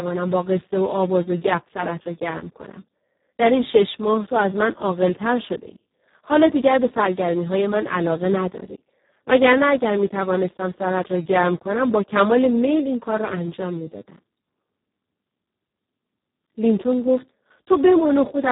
با قصه و آواز و گپ سرت را گرم کنم در این شش ماه تو از من تر شده ای حالا دیگر به سرگرمی های من علاقه نداری وگرنه اگر می توانستم سرت را گرم کنم با کمال میل این کار را انجام میدادم لینتون گفت تو بمان و خودت